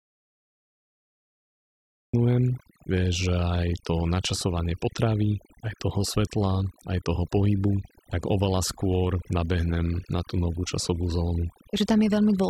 nakombinujem, vieš, že aj to načasovanie potravy, aj toho svetla, aj toho pohybu, tak oveľa skôr nabehnem na tú novú časovú zónu. Takže tam je veľmi